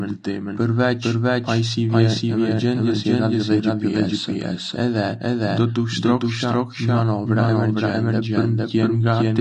udhëtimin, përveç pajisjeve emergjente si radio dhe GPS. Edhé, do të ushtrohesha në manovra emergjente për me qenë